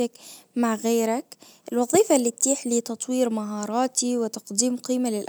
مع غيرك الوظيفة اللي تتيح لي تطوير مهاراتي وتقديم قيمة